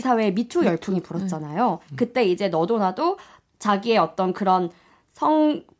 사회에 미투 열풍이 불었잖아요. 네. 그때 이제 너도 나도 자기의 어떤 그런 성